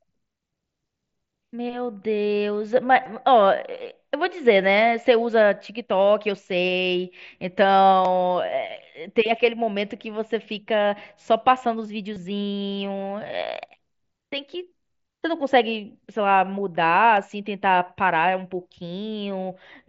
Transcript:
Meu Deus, mas ó, eu vou dizer, né? Você usa TikTok, eu sei. Então, é, tem aquele momento que você fica só passando os videozinhos. tem que. Você não consegue, sei lá, mudar, assim, tentar parar um pouquinho.